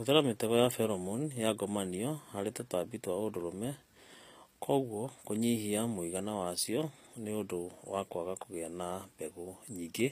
Hũthĩra mĩtego ya feromone ya ngomanio harĩ tũtambi twa ũndũrũme, kwoguo kũnyihanyihia mũigana wacio nĩ ũndũ wa kwaga kũgĩa na mbegũ nyingĩ